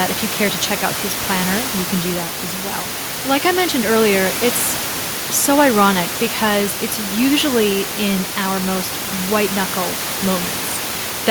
that if you care to check out his planner, you can do that as well. Like I mentioned earlier, it's so ironic because it's usually in our most white knuckled moments